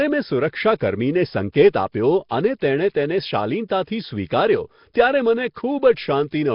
મેં સુરક્ષા કર્મીને સંકેત આપ્યો અને તેણે તેને શાલીનતાથી સ્વીકાર્યો ત્યારે મને ખૂબ જ શાંતિનો